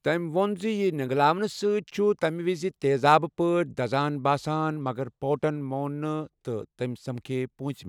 تٔمۍ ووٚن زِ یہِ نینگلاونہٕ سۭتۍ چھُ تَمی وِزِ تیزآب پٲٹھۍ دزان باسان، مگر پورٹَن مون نہٕ تہٕ تِم سمکھے پوٗنٛژمہِ